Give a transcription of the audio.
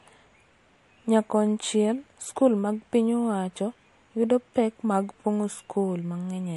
Nyakonchiel, skul mag piny owacho yudo pek mag pong�o skul mang�eny